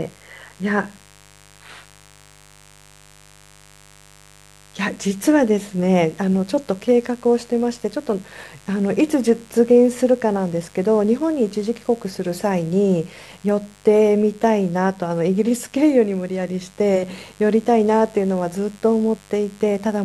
いや、いや、実はですね、あの、ちょっと計画をしてまして、ちょっと、あの、いつ実現するかなんですけど、日本に一時帰国する際に寄ってみたいなと、あの、イギリス経由に無理やりして寄りたいなっていうのはずっと思っていて、ただ